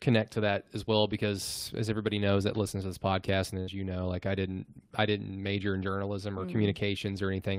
connect to that as well because as everybody knows that listens to this podcast and as you know like i didn't i didn't major in journalism or mm. communications or anything